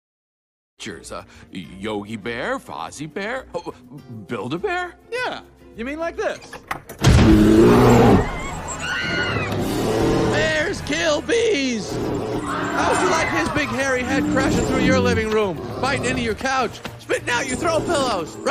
lovable creatures. Uh, Yogi Bear, Fozzie Bear, oh, Build-A-Bear. Yeah, you mean like this? Bears kill bees! How'd you like his big hairy head crashing through your living room, biting into your couch, spitting out your throw pillows?